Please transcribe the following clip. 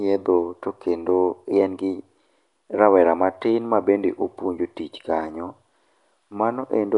nyiedho to kendo en gi rawera matin ma bende opuonjo tich kanyo. Mano endi